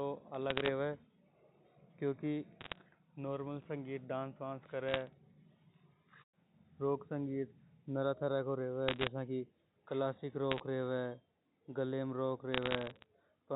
अलग रेवे क्योंकि नॉर्मल संगीत डांस वांस करे रॉक संगीत नरा तरह को रेवे जसा की क्लासिक रॉक रेवे ग्लैम रॉक रेवे